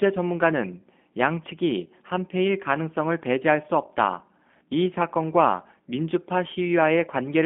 전문가는 양측이 한패일 가능성을 배제할 수 없다. 이 사건과 민주파 시위와의 관계를